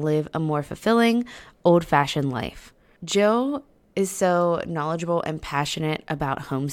live a more fulfilling, old fashioned life. Jill is so knowledgeable and passionate about